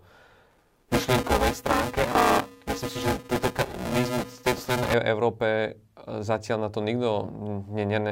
myšlienkovej stránke a ja si myslím, že tieto, my sme v tejto strednej e- Európe e, zatiaľ na to nikto ne, ne, ne,